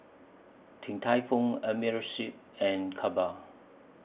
Din Tai Fung Amerisleep and Kappa